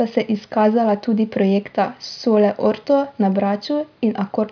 se izkazala tudi projekta Sole Orto na Braču in Akord